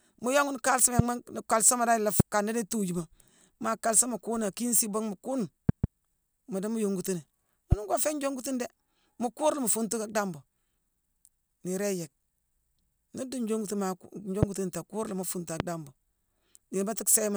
Muu yonguni kaasama yanghma-dii-kaalesongma dan laa fu-kandini tuujuuma. Maa kaalesongma kuunangh aa kiisi ibuuma kuune, mu dii mu yongutini, ghune ngoo féé njongutu nune déé. Mu kuur la mu fuuntu ak dambu, niirane yick. Nu dii njongutu, maa kuu-njongutu nthéé. Kuur la mu fuuntu ak dambu. Niirma tuu sééyémoni